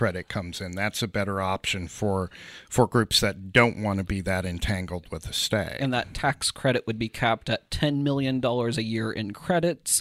credit comes in. That's a better option for for groups that don't want to be that entangled with a stay. And that tax credit would be capped at ten million dollars a year in credits